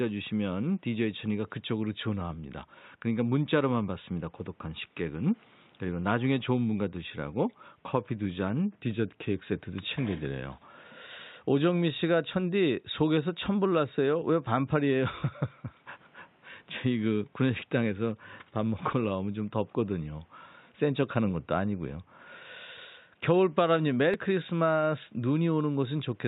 주시면 DJ 천이가 그쪽으로 전화합니다. 그러니까 문자로만 받습니다. 고독한 식객은. 그리고 나중에 좋은 분과 드시라고 커피 두 잔, 디저트 케이크 세트도 챙겨드려요. 오정미 씨가 천디 속에서 천불 났어요. 왜 반팔이에요? 저희 그 구내식당에서 밥 먹고 나오면 좀 덥거든요. 센 척하는 것도 아니고요. 겨울바람님, 메리 크리스마스. 눈이 오는 것은